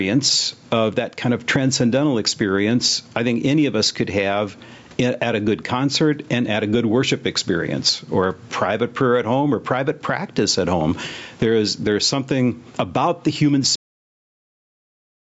experience of that kind of transcendental experience, I think any of us could have at a good concert and at a good worship experience or private prayer at home or private practice at home. There is there's something about the human